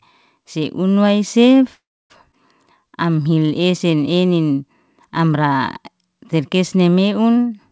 se unwai sef am hili esen enin amra til kesne meun,